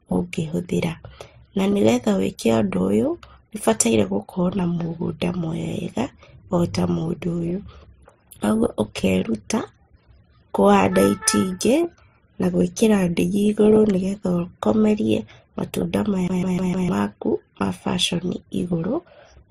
ũngĩhũthira. Na nĩgetha wĩke ũndũ ũyũ nĩũbataire gũkorwo na mũgũnada mwega o ta mũndũ ũyũ, ũkeruta kũhanda itingĩ na gwĩkĩra ndĩgi igũrũ nĩgetha ũkomerie matũnda maya maku ma passion igũrũ